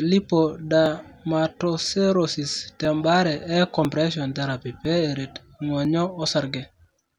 Lipodermatoscerosis tembaare e compression therapy pee eret ing'onyo orsarge.